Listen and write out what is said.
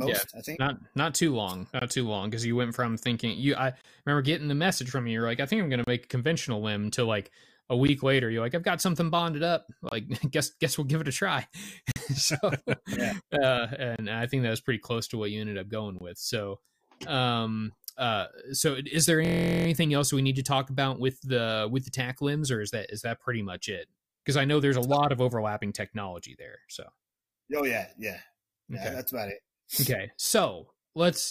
most. Yeah, I think not not too long, not too long, because you went from thinking you I remember getting the message from you. You're like, I think I'm going to make a conventional limb to like a week later you're like i've got something bonded up like guess guess we'll give it a try so yeah. uh, and i think that was pretty close to what you ended up going with so um uh so is there anything else we need to talk about with the with the tack limbs or is that is that pretty much it because i know there's a lot of overlapping technology there so oh yeah yeah yeah that's about it okay so let's